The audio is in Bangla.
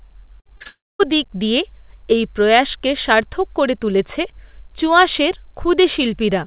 দিয়ে, এই প্রয়াসকে সার্থক করে তুলেছে, চুঁআসের ক্ষুদে শিল্পীরা